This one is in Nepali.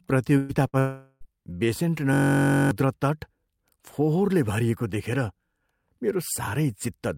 प्रतियोगितापछि बेसान्त समुद्र तट फोहोरले भरिएको देखेर मेरो साह्रै चित्त